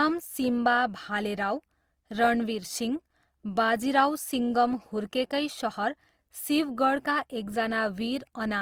Simba Bhalerao, Ranveer Singh, Bajirao Singham हुर्केकै सहर शिवगढका एकजना वीर अनाथ